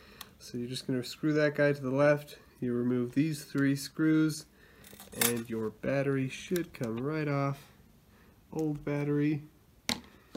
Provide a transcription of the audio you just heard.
So you're just going to screw that guy to the left, you remove these three screws, and your battery should come right off. Old battery,